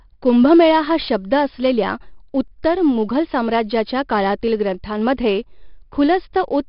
'कुंभमेळा' हा शब्द असलेल्या उत्तर मुघल साम्राज्याच्या काळातील ग्रंथांमध्ये खुलस्त उत